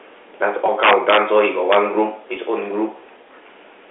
dance all kind of dance lor he got one group his own group